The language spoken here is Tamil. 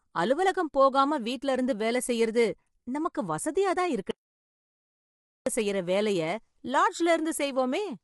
அலுவலகம் போகாம வீட்ல இருந்து வேல செய்றது, நமக்கு வசதியாதான் இருக்குடா... செய்ற வேலைய, லாட்ஜ்ல இருந்து செய்வோமே...